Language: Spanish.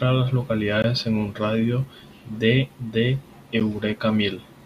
a las localidades en un radio de de Eureka Mill.